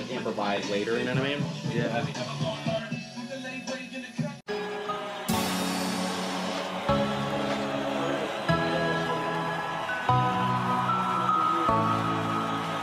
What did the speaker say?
improvise later. You know what I mean? Yeah.